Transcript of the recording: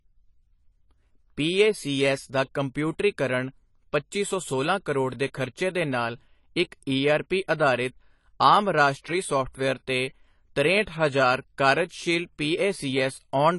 PACS ਦਾ ਕੰਪਿਊਟਰੀਕਰਣ ਪੱਚੀ ਸੌ ਸੋਲਾਂ ਕਰੋੜ ਦੇ ਖਰਚੇ ਦੇ ਨਾਲ ਇੱਕ ਈਆਰਪੀ ਅਧਾਰਿਤ ਆਮ ਰਾਸ਼ਟਰੀ ਸੌਫਟਵੇਅਰ ਤੇ ਤਰੇਹਠ ਹਜ਼ਾਰ ਕਾਰਜਸ਼ੀਲ ਪੀਏਸੀਐੱਸ ਔਣਬੋਰਡ